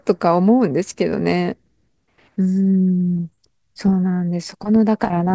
とか思うんですけどね。うーん、そうなんです。そこの、だからな